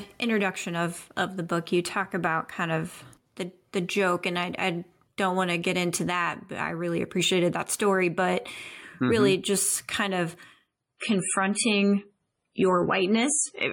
introduction of, of the book, you talk about kind of the the joke, and I, I don't want to get into that. But I really appreciated that story, but mm-hmm. really just kind of confronting your whiteness eh,